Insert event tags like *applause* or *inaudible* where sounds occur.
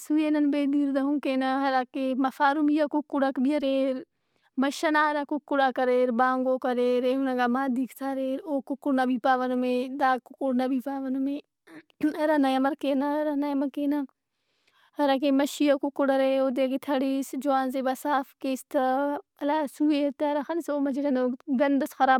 سُو ئے نن بیدیر دُہن کینہ۔ ہراکہ فارمیئا کُکڑاک بھی اریر، مَش ئنا ہرا کُکڑاک اریر، بانگوک اریر، ایہن انگا مادِیک تا اریر او کُکڑ نا بھی پاوہ نمے، دا کُکڑ نا بھی پاوہ نمے۔ *noise* ہرانائے امر کینہ ہرانا امر کینہ۔ ہرا کہ مشیئا کُکڑ ارے اودے اگہ تِڑس جوان زیبا صاف کیس تہ۔ لہر سُوئے تہ ہرا خنسہ او مچہ ہندن گند ئس خرابو